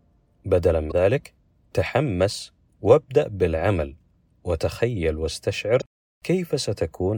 بدلا من ذلك تحمس وابدأ بالعمل وتخيل واستشعر كيف ستكون